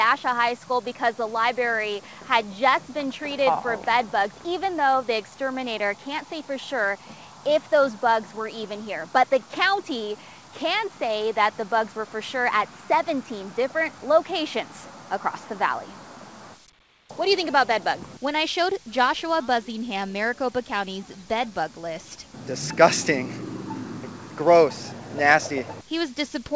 Basha High School because the library had just been treated oh. for bed bugs, even though the exterminator can't say for sure if those bugs were even here. But the county can say that the bugs were for sure at 17 different locations across the valley. What do you think about bed bugs? When I showed Joshua Buzzingham Maricopa County's bed bug list, disgusting gross, nasty. He was disappointed